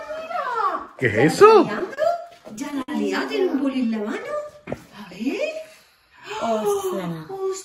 mira! ¿Qué es eso? ¿Ya la liado? ¿Tiene un boli en la mano?